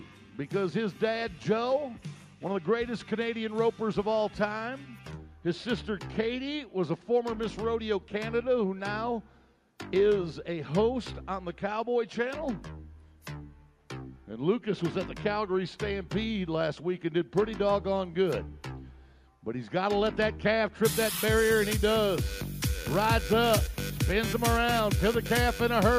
because his dad, Joe, one of the greatest Canadian ropers of all time, his sister, Katie, was a former Miss Rodeo Canada who now is a host on the Cowboy Channel. And Lucas was at the Calgary Stampede last week and did pretty doggone good. But he's got to let that calf trip that barrier, and he does. Rides up, spins him around to the calf in a